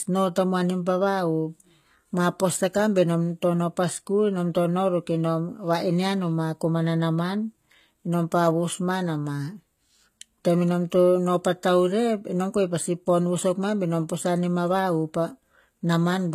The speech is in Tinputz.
no tamuan pa va'huv. Ma postakah benom to no pa skul nom to roh kenom va en- enean o ma komana naman nom pa vos man a ma. Tem enom to no pa taurev, enom koveh pasi pon vos akuk ma benom pusan inama va'huv pa naman